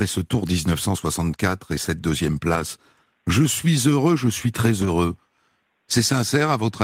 ce tour 1964 et cette deuxième place, Je suis heureux, je suis très heureux, c'est sincère à votre